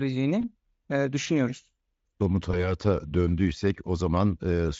göstereceğini e, düşünüyoruz somut hayata döndüysek o zaman e,